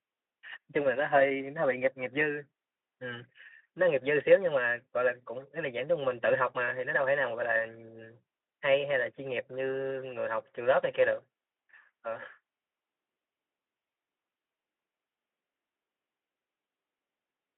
chung là nó hơi nó hơi bị nghiệp nghiệp dư ừ. nó nghiệp dư xíu nhưng mà gọi là cũng cái là giảng chung mình tự học mà thì nó đâu thể nào gọi là hay hay là chuyên nghiệp như người học trường lớp này kia được ờ,